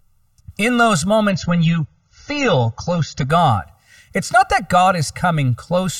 in those moments when you feel close to God, it's not that God is coming closer,